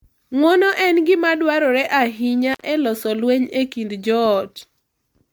Ng’uono en gima dwarore ahinya e loso lweny e kind joot.